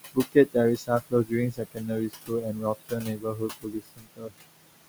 Bukit Teresa Close Juying Secondary School and Rochor Neighborhood Police Centre